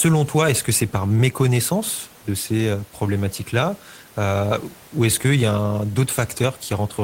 Selon toi, est-ce que c'est par méconnaissance de ces problématiques-là ou est-ce qu'il y a d'autres facteurs qui rentreraient